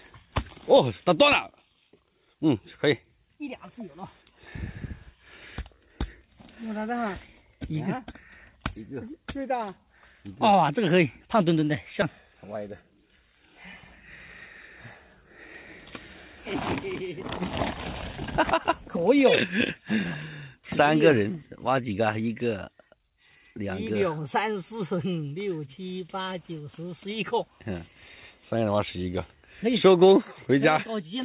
哦，打断了。嗯，可以。一两次有了。我拿多哈，一个，一个最大。哇，这个可以，胖墩墩的，像胖。歪的。哈哈可以哦。三个人挖几个？一个，两个，一两三四五六七八九十十一个。嗯，三个人挖十一个。收工回家。搞几